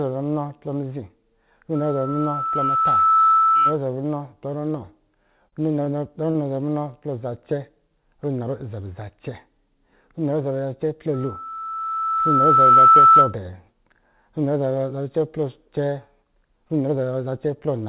ɔsɔ̄ zabɛ runo plɔ mizi, runo narɔ ɔsɔ̄ zabɛ runo plɔ muta, runo narɔ ɔsɔ̄ zabɛ runo plɔ runɔ, runo narɔ ɔsɔ̄ zabɛ runo plɔ zacɛ, runo narɔ ɔsɔ̄ zabɛ zacɛ, runo narɔ ɔsɔ̄ zabɛ zacɛ plɔ lo, runo narɔ ɔsɔ̄ zabɛ zacɛ plɔ abɛɛ, runo narɔ ɔsɔ̄ zabɛ zacɛ plɔ acɛɛ, runo narɔ ɔsɔ̄ zabɛ zacɛ plɔ